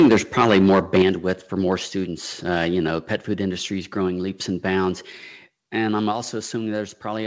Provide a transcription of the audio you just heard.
there's probably more bandwidth for more students. Uh, you know, pet food industry is growing leaps and bounds. And I'm also assuming there's probably